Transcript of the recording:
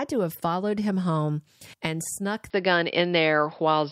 to have followed him home and snuck the gun in there while